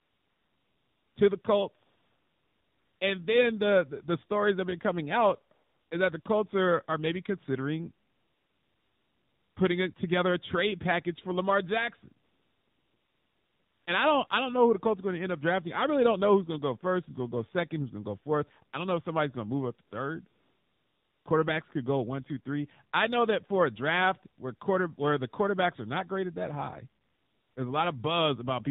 to the Colts? And then the the, the stories that have been coming out is that the Colts are, are maybe considering putting a, together a trade package for Lamar Jackson. And I don't I don't know who the Colts are going to end up drafting. I really don't know who's going to go first, who's going to go second, who's going to go fourth. I don't know if somebody's going to move up to third. Quarterbacks could go one, two, three. I know that for a draft where quarter where the quarterbacks are not graded that high, there's a lot of buzz about